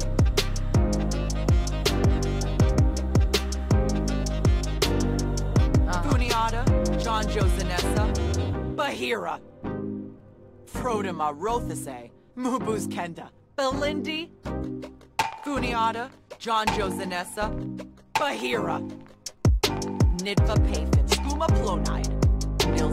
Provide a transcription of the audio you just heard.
John Josinessa, Bahira, Prodema Rothase, Mubuz Kenda, Belindi, Buniata, John Josinessa, Bahira, Plonide, scumaplonide,